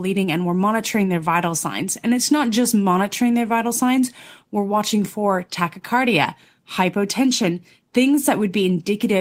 bleeding and we're monitoring their vital signs, and it's not just monitoring their vital signs, we're watching for tachycardia, hypotension, things that would be indicative